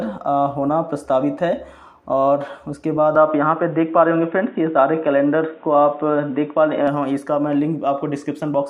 आ, uh, होना प्रस्तावित है और उसके बाद आप यहाँ पे देख पा रहे होंगे फ्रेंड्स ये सारे कैलेंडर्स को आप देख पा रहे हाँ इसका मैं लिंक आपको डिस्क्रिप्शन बॉक्स